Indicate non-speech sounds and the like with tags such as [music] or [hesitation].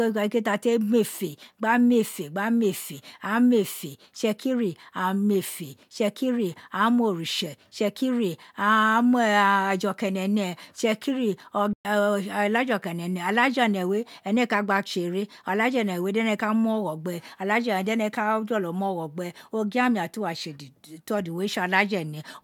egbe ta te mefe gba mefe gba mefe a mefe itsẹkiri a mefe itsekiri aghan ma oritse itsekiri [hesitation] aja ọkan enẹ ne itsekiri ọlaja okan ẹnẹ nẹ, ọlaja ẹnẹ wé ẹnẹ éé ka gbaa tse ene, olaja ẹnẹ we dede ka mj ǫghọ gbe olajan we dẹnẹ ka jọlọ muoghọ gbe ogiamẹ. Aduoatse the third owun re tse ọlaja ẹnẹ